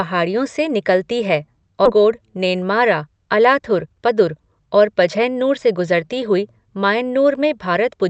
पहाड़ियों से निकलती है कोल्लेनगोड, नेनमारा, अलाथुर, पदुर और पझयन्नूर से गुजरती हुई मायन्नूर में भारतपुझा